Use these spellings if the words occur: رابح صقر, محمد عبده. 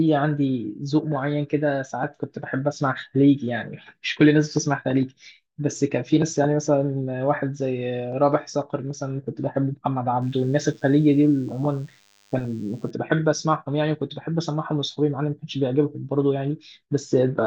عندي ذوق معين كده ساعات كنت بحب اسمع خليجي يعني مش كل الناس بتسمع خليجي بس كان في ناس يعني مثلا واحد زي رابح صقر مثلا كنت بحب محمد عبده والناس الخليجي دي عموما كان كنت بحب اسمعهم يعني وكنت بحب اسمعهم لاصحابي معانا ما كانش بيعجبهم برضه يعني بس بقى